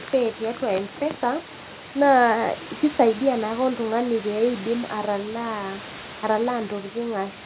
pay tiatua mpesa naa keisaidia naake oltungani peyieedim atalaa intokitin ashuu